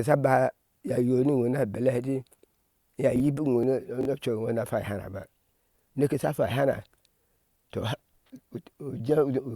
sha ba yoayo ni ɲo na bele ɛti iye yipi iŋo nu ucu eŋo shu na fwai hra ba uneke sha fwai na fwai hara ba u neke sha fwai hata tɔɔ